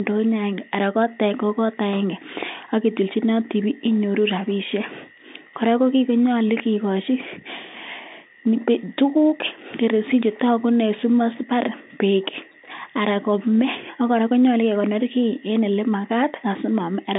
indonyo age anan ko kot agenge ketlinjinate bik inyoru rabinik koraa ko gii konyalu kekochi tuguk chetagu inei tos mabar bek anan kome konyalu kekonor gii en olenyalu konmakat simame anan